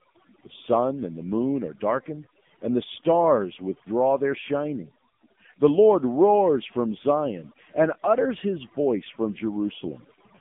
The sun and the moon are darkened, and the stars withdraw their shining. The Lord roars from Zion and utters his voice from Jerusalem,